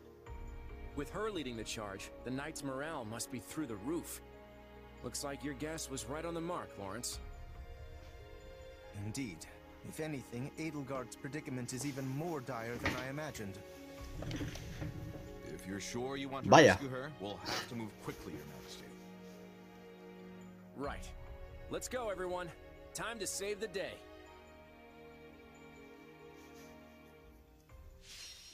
With her leading the charge, the Knights' morale must be through the roof. Looks like your guess was right on the mark, Lawrence. Indeed. If anything, Edelgard's predicament is even more dire than I imagined. If you're sure you want to Vaya. rescue her, we'll have to move quickly, Your Majesty. Right. Let's go, everyone. Time to save the day.